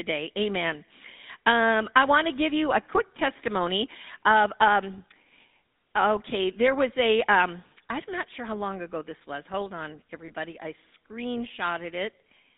today. Amen. Um, I want to give you a quick testimony of. Um, okay, there was a. am um, not sure how long ago this was. Hold on, everybody. I screenshotted it.